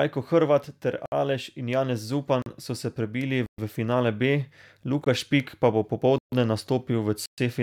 Rajko Hrvat ter Aleš in Janez Zupan so se prebili v finale B, Luka Špik pa bo popoldne nastopil v C